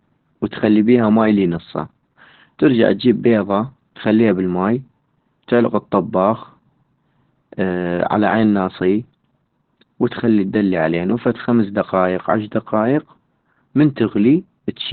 وتخلي بيها ماي لي نصا، ترجع اتجيب بيضة تخليها بالماي، تعلق الطباخ، على عين ناصيي، وتخلي الدلي علينو فد خمس دقايق عشغ دقايق ، من تغلي تشيلا